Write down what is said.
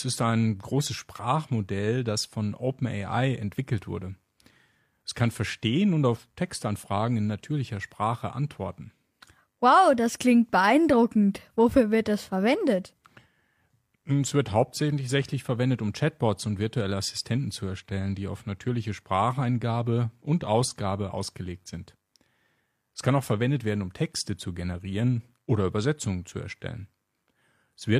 ist ein großes Sprachmodell, das von OpenAI entwickelt wurde. Es kann verstehen und auf Textanfragen in natürlicher Sprache antworten. Wow, das klingt beeindruckend. Wofür wird das verwendet? Hm, es wird hauptsächlich verwendet, um Chatbots und virtuelle Assistenten zu erstellen, die auf natürliche Spracheingabe und Ausgabe ausgelegt sind. Es kann auch verwendet werden, um Texte zu generieren oder Übersetzungen zu erstellen. Es wird